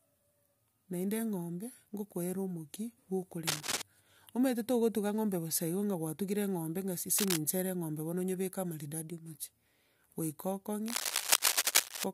Naenda eng'ombe ngokoa ere omokia bwa okorema, omanyete, togotuga ng'ombe bosa igo ng'a gwatugire eng'ombe ng'a ase ase engencho niga ere eng'ombe, onyebeke amaridadi omochie. Goika okong'e,